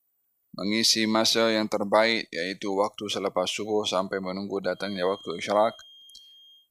mengisi masa yang terbaik iaitu waktu selepas subuh sampai menunggu datangnya waktu isyrak